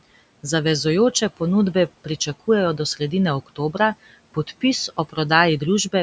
Zavezujoče ponudbe pričakujejo do sredine oktobra, podpis o prodaji družbe